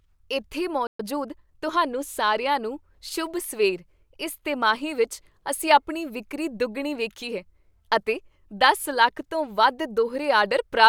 ਇੱਥੇ ਮੌਜੂਦ ਤੁਹਾਨੂੰ ਸਾਰਿਆਂ ਨੂੰ, ਸ਼ੁਭ ਸਵੇਰ ਇਸ ਤਿਮਾਹੀ ਵਿੱਚ ਅਸੀਂ ਆਪਣੀ ਵਿਕਰੀ ਦੁੱਗਣੀ ਵੇਖੀ ਹੈ ਅਤੇ ਦਸ ਲੱਖ ਤੋਂ ਵੱਧ ਦੂਹਰੇ ਆਰਡਰ ਪ੍ਰਾਪਤ